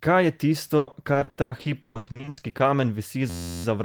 Kaj je tisto, kar ta hip kot mlinski kamen visi za